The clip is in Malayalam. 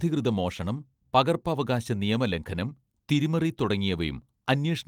അനധികൃത മോഷണം പകർപ്പവകാശ നിയമലംഘനം തിരിമറി തുടങ്ങിയവയും അന്വേഷണ